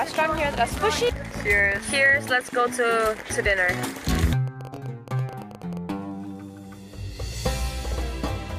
restaurant here that's pushy. Cheers. Cheers, let's go to, to dinner.